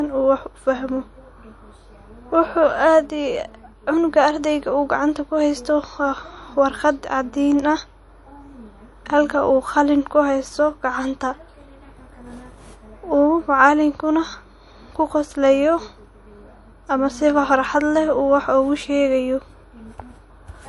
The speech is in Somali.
uu wax u fahmo. Wuxu gacanta kuhesto cunuga ardayga ah waa warqad cadin ah halke uu qalin kuhesto gacanta kale ama macalinku ku qoslayo ama si farxad leh u wax ugu shegayo